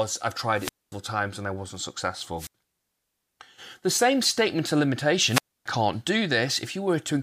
I've tried several times and I wasn't successful. The same statement of limitation, can't do this, if you were to